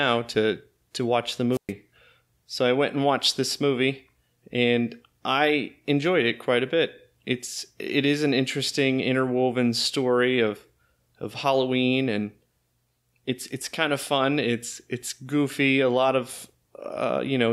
now to to watch the movie. So I went and watched this movie, and I enjoyed it quite a bit. It's it is an interesting interwoven story of of Halloween and it's it's kind of fun. It's it's goofy. A lot of uh, you know